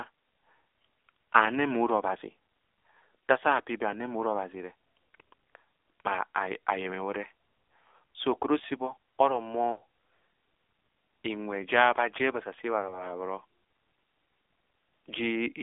ane bhora obhazi? Nta asa apib beaane bhora obhazi re, a humo ayeme re so okuro osebho oro humo inwe ja bha je bha se bhabhoro ja